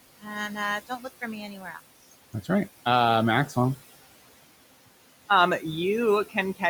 And uh, don't look for me anywhere else. That's right. Uh, Maxwell. Um, you can